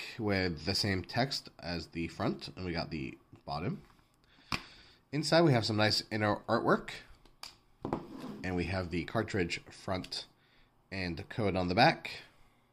with the same text as the front, and we got the bottom. Inside we have some nice inner artwork, and we have the cartridge front and the code on the back.